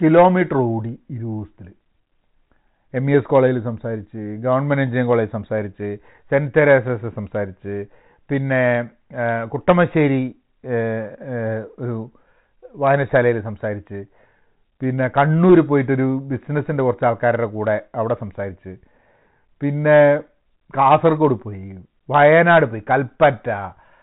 kilometre ഓടി ഇരു ദിവസത്തിൽ എം ഇ എസ് കോളേജിൽ സംസാരിച്ച് ഗവൺമെൻറ് എഞ്ചിനീയറിംഗ് കോളേജ് സംസാരിച്ച് സെൻറ്റ് തെരേസസ് സംസാരിച്ച് പിന്നെ കുട്ടമശ്ശേരി ഒരു വായനശാലയിൽ സംസാരിച്ച് പിന്നെ കണ്ണൂർ പോയിട്ടൊരു ബിസിനസ്സിൻ്റെ കുറച്ച് ആൾക്കാരുടെ കൂടെ അവിടെ സംസാരിച്ച് പിന്നെ കാസർഗോഡ് പോയി വയനാട് പോയി കൽപ്പറ്റ